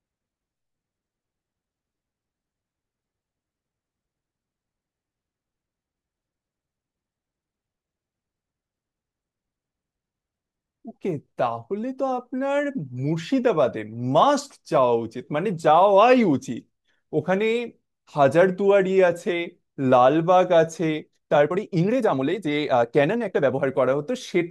ওকে তাহলে তো আপনার মুর্শিদাবাদে মাস্ট যাওয়া উচিত মানে যাওয়াই উচিত ওখানে হাজারদুয়ারি আছে লালবাগ আছে তারপরে ইংরেজ আমলে যে ক্যানন একটা ব্যবহার করা হতো সেটা